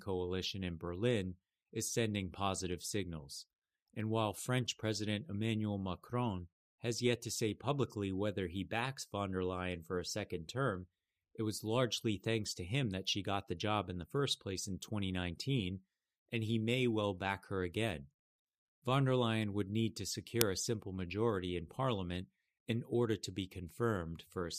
coalition in Berlin is sending positive signals. And while French President Emmanuel Macron has yet to say publicly whether he backs von der Leyen for a second term, it was largely thanks to him that she got the job in the first place in 2019, and he may well back her again. Von der Leyen would need to secure a simple majority in parliament in order to be confirmed for a